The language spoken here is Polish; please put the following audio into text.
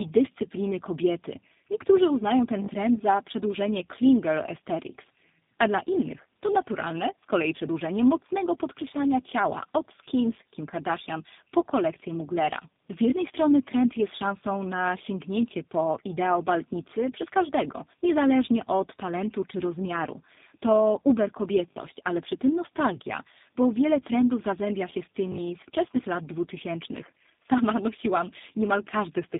i dyscypliny kobiety. Niektórzy uznają ten trend za przedłużenie Clean Girl Aesthetics, a dla innych to naturalne z kolei przedłużenie mocnego podkreślania ciała od Skims, Kim Kardashian po kolekcję Muglera. Z jednej strony trend jest szansą na sięgnięcie po ideał baltnicy przez każdego, niezależnie od talentu czy rozmiaru. To uber kobiecość, ale przy tym nostalgia, bo wiele trendów zazębia się z tymi z wczesnych lat dwutysięcznych. Sama nosiłam niemal każdy z tych